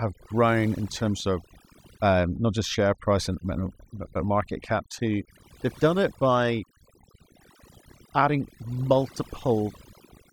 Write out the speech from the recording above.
have grown in terms of um, not just share price and but market cap too, they've done it by adding multiple